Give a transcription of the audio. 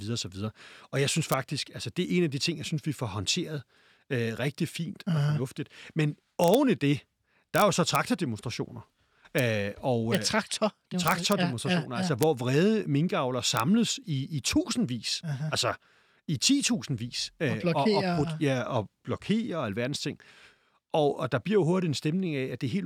videre. Og jeg synes faktisk, faktisk, altså det er en af de ting, jeg synes, vi får håndteret øh, rigtig fint og Aha. Mhm. fornuftigt. Men oven i det, der er jo så traktordemonstrationer. Øh, og, ja, øh, traktor. Traktordemonstrationer, ja, ja, ja. altså hvor vrede minkavler samles i, i tusindvis, Aha. Mhm. altså i 10.000 vis. Øh, og blokerer. Og, og, ja, og blokerer og alverdens ting. Og, og der bliver jo hurtigt en stemning af, at det er helt